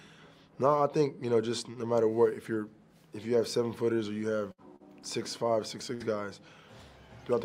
no, I think you know, just no matter what, if you're if you have seven footers or you have six five, six six guys, throughout the